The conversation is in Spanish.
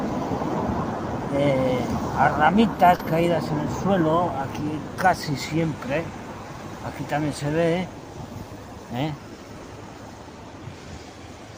a ramitas caídas en el suelo, aquí casi siempre, aquí también se ve, ¿eh?